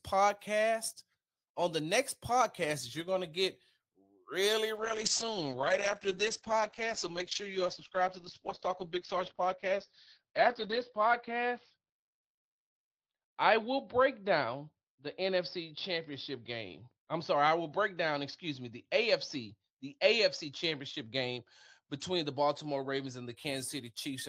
podcast, on the next podcast that you're going to get really, really soon, right after this podcast. So make sure you are subscribed to the Sports Talk with Big Sarge podcast. After this podcast, I will break down the NFC championship game. I'm sorry, I will break down, excuse me, the AFC the AFC Championship game between the Baltimore Ravens and the Kansas City Chiefs.